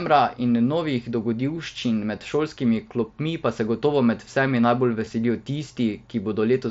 in novih dogodivščin med šolskimi klopmi pa se gotovo med vsemi najbolj veselijo tisti, ki bodo letos